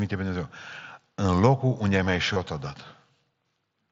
Dumnezeu? În locul unde ai mai ieșit dat.